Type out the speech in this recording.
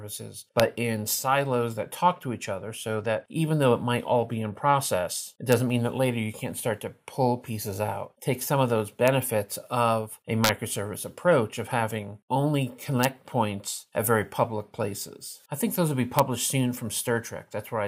but in silos that talk to each other so that even though it might all be in process, it doesn't mean that later you can't start to pull pieces out. Take some of those benefits of a microservice approach of having only connect points at very public places. I think those will be published soon from Stir Trek. That's where I